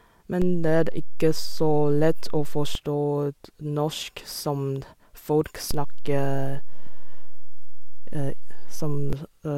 Men det er ikke så lett å forstå t norsk som d folk snakker som så